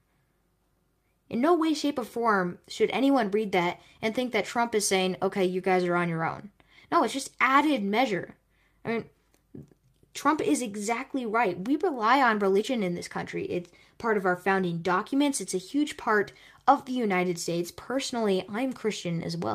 In no way, shape, or form should anyone read that and think that Trump is saying, okay, you guys are on your own. No, it's just added measure. I mean, Trump is exactly right. We rely on religion in this country. It's part of our founding documents, it's a huge part of the United States. Personally, I'm Christian as